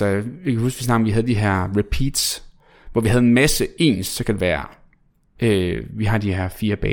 jeg kan huske, at vi havde de her repeats, hvor vi havde en masse ens, så kan det være, øh, vi har de her fire